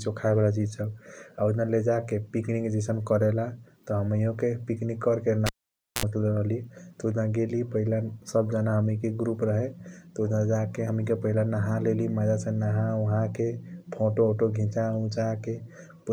किसीओ खाया वाला चीज सब आ उजना लेजके पिकनिक जैसन चीज सब अकरेला । त हमाइयों के पिकनिक कर के सोच ले राहली त उजान गेली पहिला सब जाना ग्रुप रहे त उजाना जाके पहिला नह लेली नह ओह के फोटो ऑटो घिचा उचा के ।